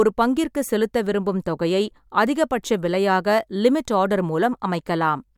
ஒரு பங்கிற்குச் செலுத்த விரும்பும் தொகையை அதிகபட்ச விலையாக லிமிட் ஆர்டர் மூலம் அமைக்கலாம்.